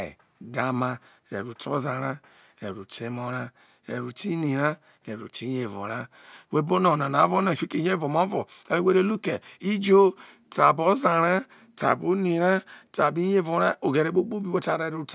daoma re ro të ọza ra, rero te ini ra rero te iniero ra, we bo wo onana ovo no fiki iniero me ovo oye wore tu ke ijo tě abo oza ra te abo oni ra te abọ innero ra oghere kpokpobi no whe ta ro re ro te